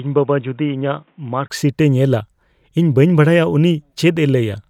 ᱤᱧ ᱵᱟᱵᱟ ᱡᱩᱫᱤ ᱤᱧᱟᱜ ᱢᱟᱨᱠᱥᱦᱤᱴᱮ ᱧᱮᱞᱟ, ᱤᱧ ᱵᱟᱹᱧ ᱵᱟᱰᱟᱭᱟ ᱩᱱᱤ ᱪᱮᱫ ᱮ ᱞᱟᱹᱭᱼᱟ ᱾